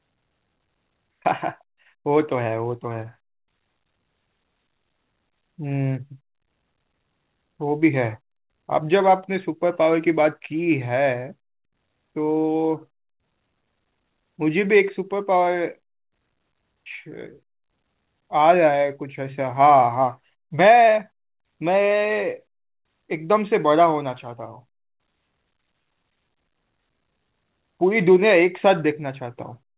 वो तो है वो तो है हम्म वो भी है अब जब आपने सुपर पावर की बात की है तो मुझे भी एक सुपर पावर आ रहा है कुछ ऐसा हाँ हाँ मैं मैं एकदम से बड़ा होना चाहता हूँ पूरी दुनिया एक साथ देखना चाहता हूँ